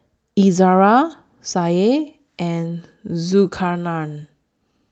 Izara Syah and Zulkarnain